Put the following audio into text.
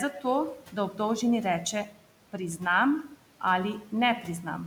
za to, da obdolženi reče: "Priznam" ali "Ne priznam".